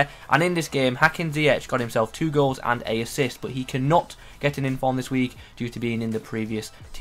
and in this game, Hakim Ziyech got himself two goals and a assist, but he cannot getting in form this week due to being in the previous